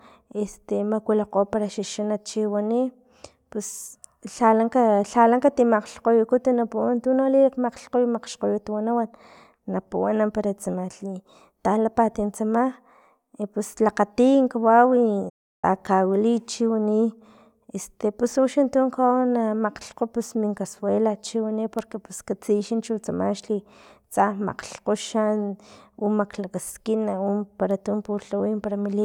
este makuilikgo para xa xanat chiwani pus lhalaka lhalaka kati malhkgoyukut na puwan tuno lila maklhkgoyu malhkgoyunkut nawan na puwan para tsamalhi talapalt tsama pus lakgati kawawi tsa kawilana para este chiwani tuxa tun kawaw makgkgop mi casuela chiwani porque pus katsiy chu tsama xli tsa makgkgop uxan maklakaskin u para tu lhaway para mi